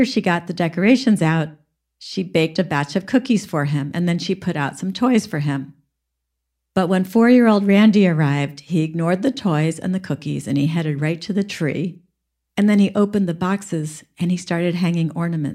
she got the decorations out, she baked a batch of cookies for him and then she put out some toys for him. But when four year old Randy arrived, he ignored the toys and the cookies and he headed right to the tree and then he opened the boxes and he started hanging ornaments